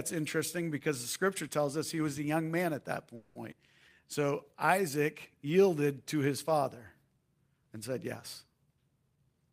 interesting because the scripture tells us he was a young man at that point. So Isaac yielded to his father and said yes.